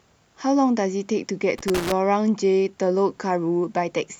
How Long Does IT Take to get to Lorong J Telok Kurau By Taxi